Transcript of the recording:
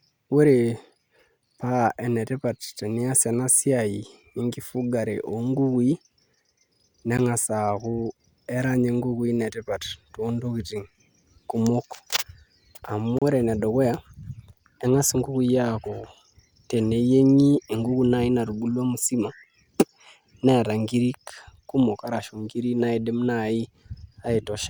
Ore paa enetipat paa sidai tenias ena siai enkifugare oonkukui neng'as aaku era inye nkukui inetipat toontokitin kumok amu ore enedukuya keng'as nkukui aaku teneyieng'i enkuku naai natubulua musima neeta nkiri kumok ashu nkiri naai naidim aitosha